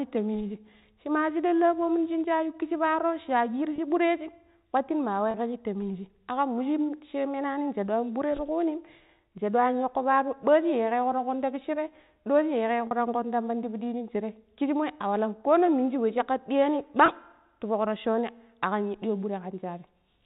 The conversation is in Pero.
ta minji shima shidam lapomun shen cha yukushi parom cha kirigi ɓura jim ƙwatin ma wagee shi ta minji akkamu shir menamim shaɗu am ɓura ti ku nim shaɗu an yooko paro ɓajji yige go tebon ta pichire ɗojji yi ge go rongom tan mandi pidi mingire kichemo a wallam koonon minji wa shakar ɗiani ɓang ti fukrocco ni akkam yiɗio ɓura ka shabim.